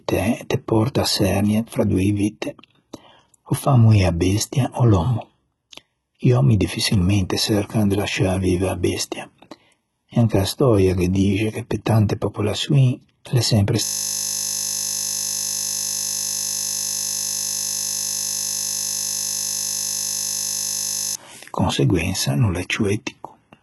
a te pòrta à çerne doe vitte. Ò fâ moî a bestia ò l'ommo. I òmmi diffiçilmente çercan de lasciâ vive a bestia e anche a stöia a ghe dixe che pe tante popolaçioin l'é sempre de conseguensa no l'é ciù etico.